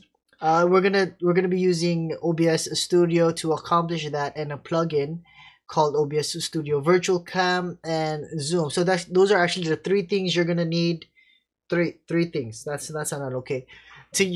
Uh, we're gonna we're gonna be using OBS Studio to accomplish that and a plugin called OBS Studio Virtual Cam and Zoom. So that's those are actually the three things you're gonna need three three things. That's that's not okay. So you,